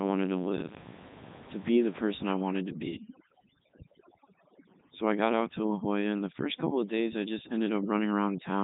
I wanted to live? To be the person I wanted to be? So I got out to La Jolla, and the first couple of days I just ended up running around town